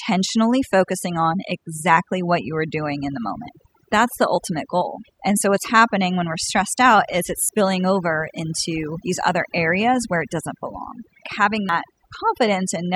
intentionally focusing on exactly what you were doing in the moment. That's the ultimate goal. And so what's happening when we're stressed out is it's spilling over into these other areas where it doesn't belong. Having that confidence and